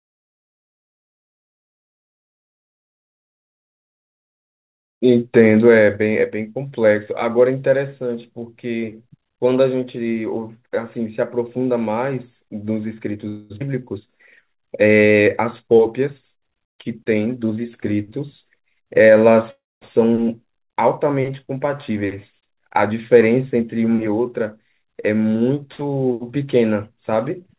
Entendo, é bem, é bem complexo. Agora é interessante, porque quando a gente ou- assim se aprofunda mais nos escritos bíblicos, é, as cópias que tem dos escritos, elas são altamente compatíveis. A diferença entre uma e outra é muito pequena, sabe?